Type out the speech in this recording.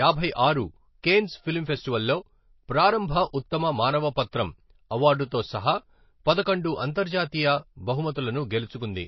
యాభై ఆరు Cannes film ఫెస్టివల్లో ప్రారంభ ఉత్తమ మానవ పత్రం అవార్డుతో సహా, పదకొండు అంతర్జాతీయ బహుమతులను గెలుచుకుంది.